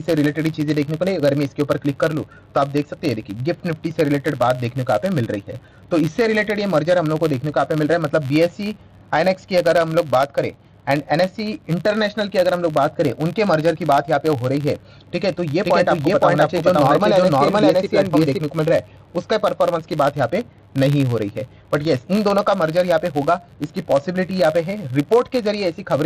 से रिलेटेड ही चीज़ें देखने को नहीं अगर मैं इसके ऊपर क्लिक कर लूँ तो आप देख सकते हैं देखिए गिफ्ट निफ्टी से रिलेटेड बात देखने को यहाँ पे मिल रही है तो इससे रिलेटेड ये मर्जर हम लोग को देखने को यहाँ पे मिल रहा है मतलब बी एस की अगर हम लोग बात करें एंड एन इंटरनेशनल की अगर हम लोग बात करें उनके मर्जर की बात यहाँ पे हो रही है ठीक है तो ये पॉइंट आपको पता होना चाहिए जो normal N and B platform देखने को मिल रहा है उसका परफॉर्मेंस की बात यहाँ पे नहीं हो रही है बट येस इन दोनों का मर्जर यहाँ पे होगा इसकी पॉसिबिलिटी यहाँ पे है रिपोर्ट के जरिए ऐसी खबरें